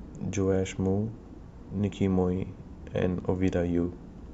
Joash Moo Nicky Moey and Ovidia Yu